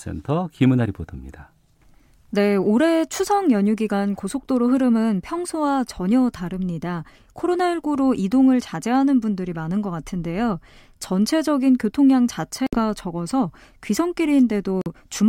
김은아 리포터입니다. 네, 올해 추석 연휴 기간 고속도로 흐름은 평소와 전혀 다릅니다. 코로나19로 이동을 자제하는 분들이 많은 것 같은데요. 전체적인 교통량 자체가 적어서 귀성길인데도 주말